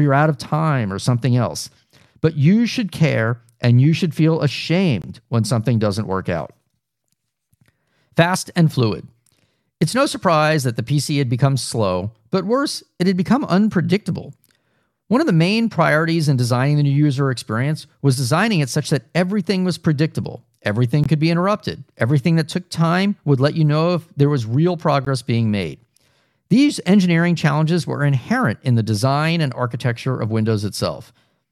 you're out of time or something else. But you should care and you should feel ashamed when something doesn't work out. Fast and fluid. It's no surprise that the PC had become slow, but worse, it had become unpredictable. One of the main priorities in designing the new user experience was designing it such that everything was predictable. Everything could be interrupted. Everything that took time would let you know if there was real progress being made. These engineering challenges were inherent in the design and architecture of Windows itself.